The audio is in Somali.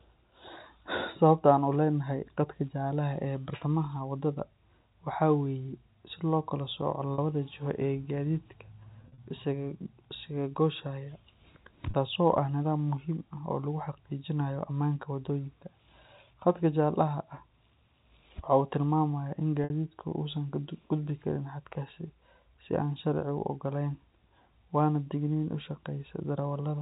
Sababta aan u leenahay qadka jalaha ee bartamaha wadada waxa weeye si loo kala sooco labada jiho ee gaadiidka isaga gooshaya, taasoo ah nidaam muhiim ah oo lagu xaqiijinayo ammaanka waddooyinka. Qadka jalaha ah waxa uu tilmaamayaa in gaadiidku uusan ka gudbi karin xadkaas si aan sharcigu oggolayn, waana digniin u sheegaysa darawalada